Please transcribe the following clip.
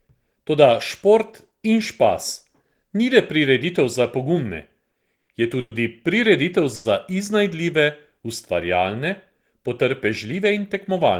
Toda Šport in špas ni le prireditev za pogumne, je tudi prireditev za iznajdljive, ustvarjalne, potrpežljive in tekmovalne.